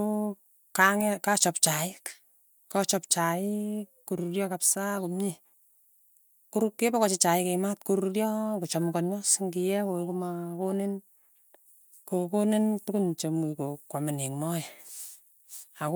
kang'et kachap chaik, kachop chaik koruryo kapsa komie, koru kepakakchi chaik eng' maat koruryoo akoi kochamukonio sing'iee koi komakonin ko konin tukun chemuuch kwamin eng' moee, ako